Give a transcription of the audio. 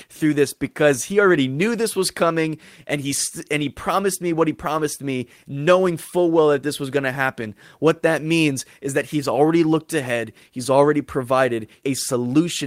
through this because He already knew this was coming, and He st- and He promised me what He promised me, knowing full well that this was going to happen. What that means is that He's already looked ahead. He's already provided a solution